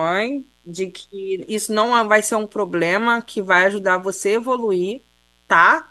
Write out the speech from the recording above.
mãe de que isso não é, vai ser um problema, que vai ajudar você a evoluir, tá?